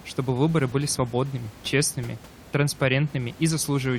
чтобы выборы были свободными, честными, транспарентными и заслуживающими